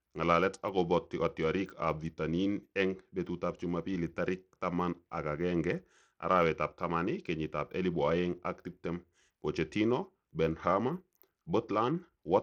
Ng'alalet akobo kitiorikab bitonin eng betutab Jumapili tarik taman ak agenge, arawetab taman, kenyitab elebu oeng ak tiptem: Pochettino, Benrahma, Butland,